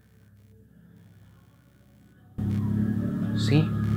See?